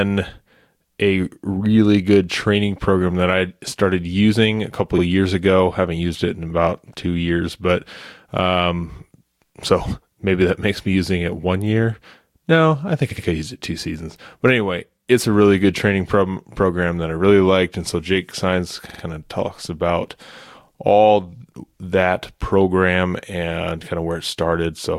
a really good training program that I started using a couple years ago. Haven't used it in about two years, but um, so Maybe that makes me using it one year. No, I think I used it two seasons. But anyway, it's a really good training pro- program that I really liked. And so Jake Saenz kind of talks about all that program and kind of where it started. So